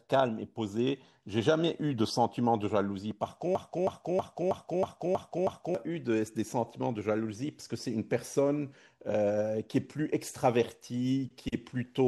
calme et posé. J'ai jamais eu de sentiment de jalousie. Par contre, a eu de- des sentiments de jalousie parce que c'est une personne euh, qui est plus extravertie, qui est plutôt